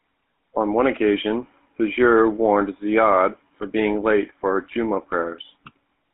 On one occasion, Hujr warned Ziyad for being late for Jummah prayers.